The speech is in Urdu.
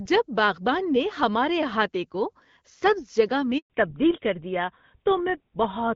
جب باغبان نے ہمارے احاطے کو سبز جگہ میں تبدیل کر دیا تو میں بہت